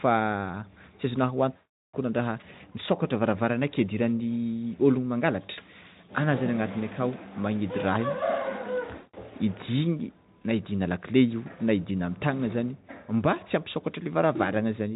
kôfa tsy azonao antoky koa na raha misôkatra varavaranao ke hidiran'ny ologno mpangalatra anao zany agnatiny akao magnidy raha io hidingy na hidina lakile na hidina amy tagnana zany mba tsy ampisokatra le varavarangna zany